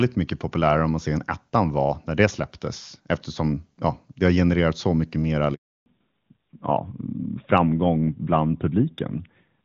mycket populärare om att se en ettan var när det släpptes eftersom ja, det har genererat så mycket mera ja, framgång bland publiken.